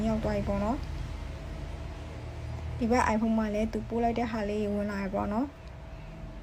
်ရောက်သွားပြီပေါ့နော်ဒီဘက် iPhone မှာလည်းသူပို့လိုက်တဲ့ဟာလေးဝင်လာရပေါ့နော်